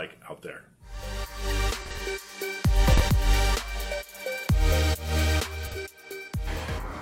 like out there.